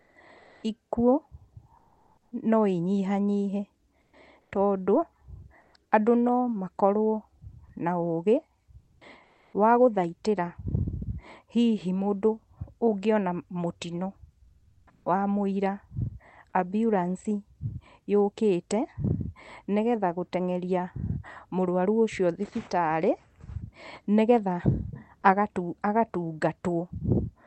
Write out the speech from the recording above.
ikuũ no inyihanyihe, tondũ andũ no makorwo na ũũgĩ wa gũthaitĩra hihi mũndũ ũngĩona mũtino wamũira ambulance yũkĩte. Nĩgetha gũtengeria mũrwaru ũcio thibitar,ĩ nĩgetha agatungatwo,